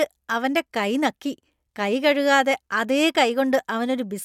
അവന്‍റെ കൈ നക്കി, കൈകഴുകാതെ അതേ കൈകൊണ്ട് അവനൊരു